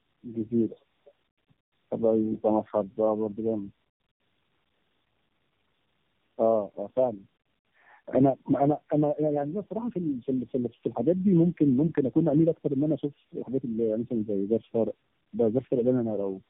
جزيرة الرئيس عمر حرب اه برضه جامد اه اه فعلا انا انا انا يعني انا الصراحه في ال- في ال- في ال- في الحاجات دي ممكن ممكن اكون اميل اكتر ان انا اشوف الحاجات اللي مثلا زي ظرف طارق ده ظرف طارق ده انا لو